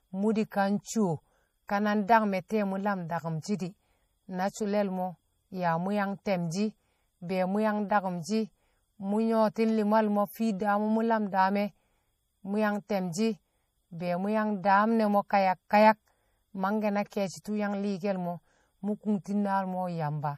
mṵ di̱kan sho ka na dangme̱ te̱e̱ mṵ lam dakṵmshi̱ di̱ na sule̱l mo̱ yaa mṵ yang te̱mshi be̱e̱ mṵ yang dakṵmshi mṵ nyoti̱n li̱mal mo̱ fi̱i̱ daam wu̱ mo̱ lam daam e̱ mṵ yang te̱mshi̱ be̱e̱ mṵ yang daam ne̱ kayak kayak mangke̱ na ke̱e̱shi̱ tṵṵ yang hi̱ke̱l mo̱ kuntin naal mo̱ yamba